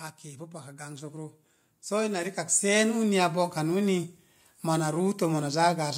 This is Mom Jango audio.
a keepu paka gangsəkro. Soo ina rikak seen uni a bo̱'kan uni, mona ruutə mona zaa gə a